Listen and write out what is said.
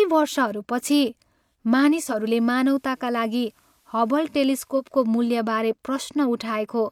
वर्षहरूपछि, मानिसहरूले मानवताका लागि हबल टेलिस्कोपको मूल्यबारे प्रश्न उठाएको